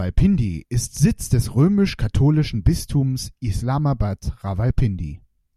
Rawalpindi ist Sitz des Römisch-katholischen Bistums Islamabad-Rawalpindi.